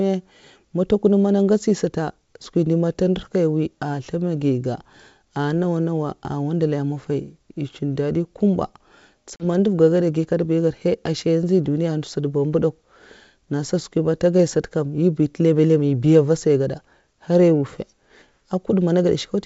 ma? Mtakwan man n ngwots nyè sata ana nawa nawa'wandala ènè mafahiya tè mvi dadi kumba èh shèd gid sam man nduvga awar kat èh gad kai'nziy duniya n tè vè sata kam nyè ba tè lèmmè' lèmmè adaga nkud mana shkè n aunt